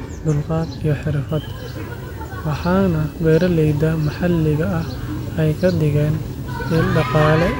dulqaad, iyo xirfad, waxaana beeraleyda maxalliga ah ay ka dhigeen il dhaqaale